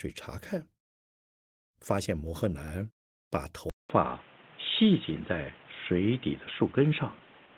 水查看，发现摩诃男把头发系紧在水底的树根上，